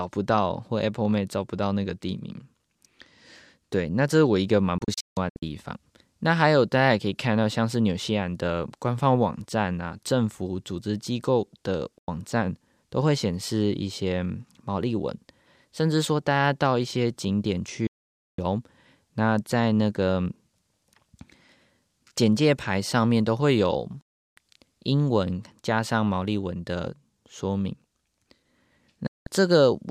不到或 Apple Map 找不到那个地名，对，那这是我一个蛮不习惯的地方。那还有，大家也可以看到，像是纽西兰的官方网站啊，政府组织机构的网站，都会显示一些毛利文，甚至说大家到一些景点去游，那在那个简介牌上面都会有英文加上毛利文的说明。那这个为